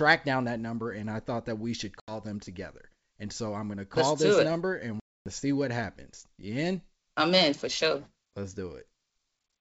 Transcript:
tracked down that number and I thought that we should call them together. And so I'm gonna call this number and see what happens. You in? I'm in for sure. Let's do it.